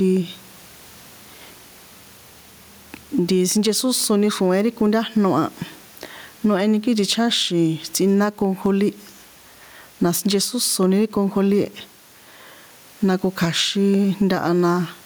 ntii, ntii sinchesósóni xro̱én ri kontajno a, noheni kixin ticháxi̱n tsꞌina konjolín, na sinchesósoni ri konjolín, na ko kja̱xin ntaha na,